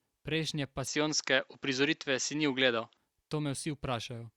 Prejšnje pasijonske uprizoritve si ni ogledal: 'To me vsi vprašajo.